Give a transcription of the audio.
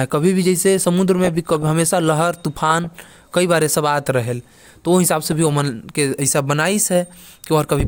बनाये